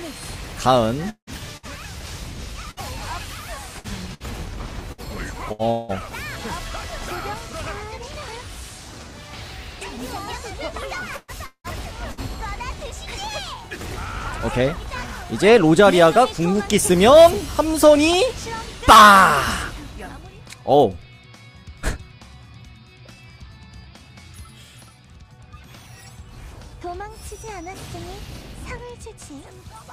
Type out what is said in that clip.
가은 어 오케이 이제 로자리아가 궁극기 쓰면 함선이 빡! 어 도망치지 않았으니 상을 주지